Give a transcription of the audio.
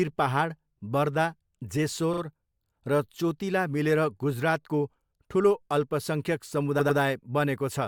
पाहाड, बर्दा, जेस्सोर र चोतिला मिलेर गुजरातको ठुलो अल्पसङ्ख्यक समुदाय बनेको छ।